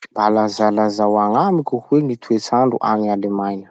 Mba lazalazao agnamiko hoe gny toetsandro agny Alemaina?